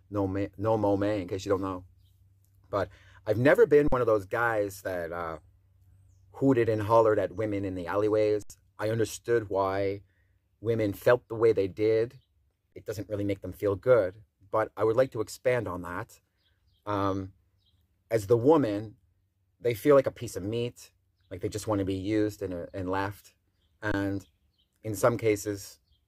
no no mome in case you don't know. But I've never been one of those guys that uh, hooted and hollered at women in the alleyways. I understood why women felt the way they did. It doesn't really make them feel good. But I would like to expand on that. Um, as the woman, they feel like a piece of meat, like they just want to be used and, uh, and left and in some cases,